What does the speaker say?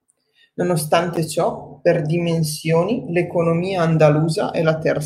Nonostante ciò, per dimensioni l'economia andalusa è la terza